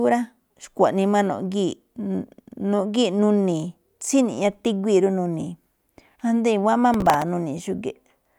rá, xkuaꞌnii máꞌ nuꞌgíi̱ꞌ, nuꞌgíi̱ꞌ nuni̱i̱, tsíni̱ꞌñá tíguíi̱ rí nuni̱i̱. Asndo i̱wa̱á máꞌ mba̱a̱ rí nuni̱i̱ xúge̱ꞌ,